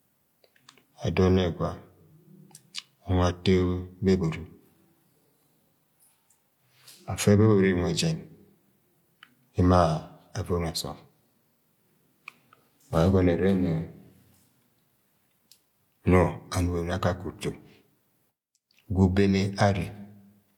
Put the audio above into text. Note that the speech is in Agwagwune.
ada ọnẹgwa emo ma ato bẹbọri afẹ bebori nwẹ jẹn emo a- avono asọm wangẹ ẹgọnọ ẹrẹ yẹ nẹ nọ anugo ni akakẹ utu ubeme are